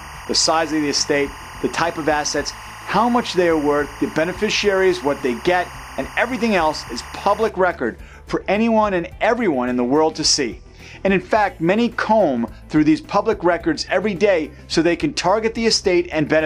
the size of the estate, the type of assets, how much they are worth, the beneficiaries, what they get, and everything else is public record for anyone and everyone in the world to see. And in fact, many comb through these public records every day so they can target the estate and